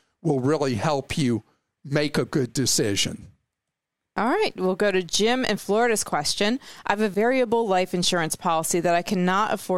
will really help you make a good decision. All right, we'll go to Jim in Florida's question. I have a variable life insurance policy that I cannot afford